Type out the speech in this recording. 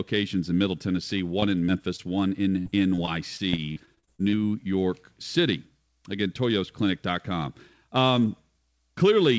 locations in Middle Tennessee, one in Memphis, one in NYC, New York City. Again, toyosclinic.com. Um, clearly,